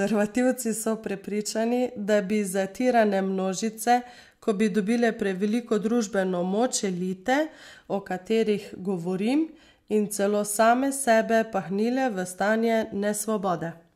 Konservativci so prepričani, da bi zatirane množice, ko bi dobile preveliko družbeno moč, elite, o katerih govorim, in celo same sebe pahnile v stanje nesvobode.